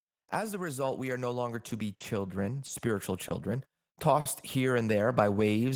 As a result, we are no longer to be children, spiritual children, tossed here and there by waves and